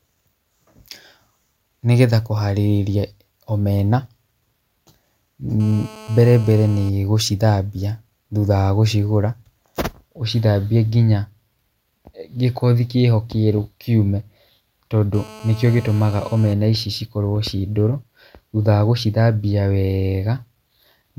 nĩgetha kũharĩrĩria Omena , mbere mbere nĩgũcithambia thutha wa gũcigũra nginya gĩkothi kĩho kĩeru kĩume , tondũ nĩkĩo gĩtũmaga omena ici ikorwo ci ndũrũ, thutha wa gũcithambia wega,